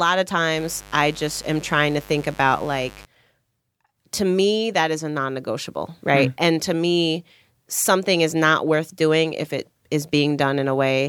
lot of times I just am trying to think about like, to me that is a non-negotiable, right? mm And to me, something is not worth doing if it is being done in a way